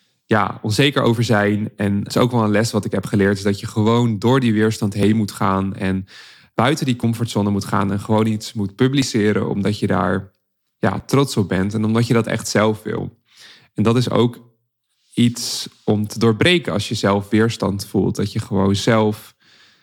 ja, onzeker over zijn. En het is ook wel een les wat ik heb geleerd, is dat je gewoon door die weerstand heen moet gaan en buiten die comfortzone moet gaan en gewoon iets moet publiceren, omdat je daar ja, trots op bent en omdat je dat echt zelf wil. En dat is ook iets om te doorbreken als je zelf weerstand voelt. Dat je gewoon zelf